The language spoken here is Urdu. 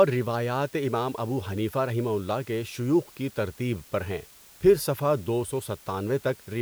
روایات امام ابو حنیفہؒ کے شیوخ کی ترتیب پر ہیں۔ پھر صفحہ دو سو ستانوے تک